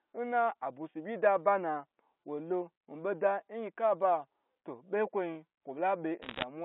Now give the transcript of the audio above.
nna abwusi ɓyi-i daba na, wo lo n ɓodai n nyi ka ba, to ɓe ye n kwonyi kwo ɓo la ɓe n damuwai